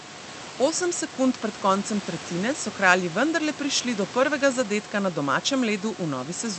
Osem sekund pred koncem tretjine so kralji vendarle prišli do prvega zadetka na domačem ledu v novi